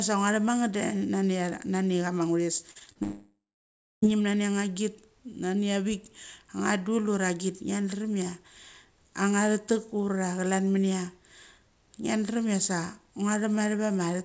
ngua chepma ngat diva nani atha nani chama athoes. ngim nani anga git nani avik anga. Dul ura anga git ngia drem chia anga thetet uva klan mania ngia drem chia sa ngua chap ma athava ma